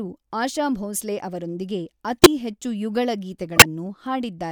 ಆಶಾ ಭೋಂಸ್ಲೆ ಅವರೊಂದಿಗೆ ಅತಿ ಹೆಚ್ಚು ಯುಗಳ ಗೀತೆಗಳನ್ನು ಹಾಡಿದ್ದಾರೆ.